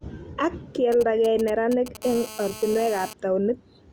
ak kialdagei neranik eng ortinwekab taunit